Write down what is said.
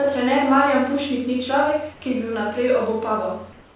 trener Marijan Pušnik ni človek, ki bi vnaprej obupaval.